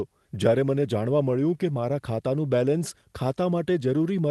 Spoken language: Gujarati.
જ્યારે મને જાણવા મળ્યું કે મારા ખાતાનું બેલેન્સ ખાતા માટે જરૂરી